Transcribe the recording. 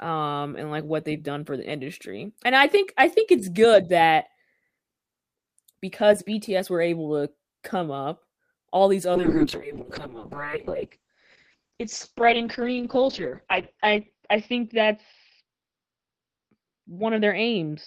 um and like what they've done for the industry. And I think I think it's good that because BTS were able to come up, all these other groups were able to come up, right? Like it's spreading Korean culture. I I I think that's one of their aims,